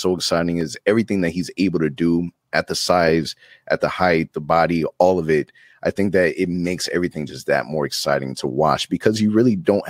so exciting is everything that he's able to do at the size, at the height, the body, all of it. I think that it makes everything just that more exciting to watch because you really don't